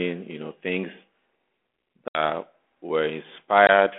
you know, things that were inspired